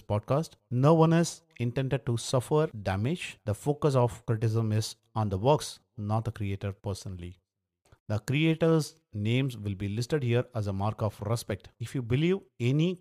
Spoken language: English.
podcast. No one is intended to suffer damage. The focus of criticism is on the works, not the creator personally. The creators' names will be listed here as a mark of respect. If you believe any